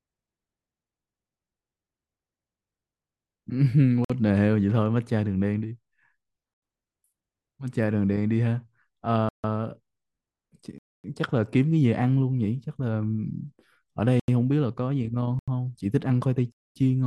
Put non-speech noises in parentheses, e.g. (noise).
(laughs) what the hell vậy thôi matcha đường đen đi matcha đường đen đi ha Ờ, ch- chắc là kiếm cái gì ăn luôn nhỉ chắc là ở đây không biết là có gì ngon không chị thích ăn khoai tây chiên